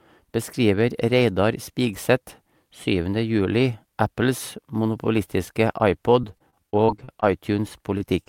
beskriver Reidar Spigseth 7. juli Apples monopolistiske iPod- og iTunes-politikk.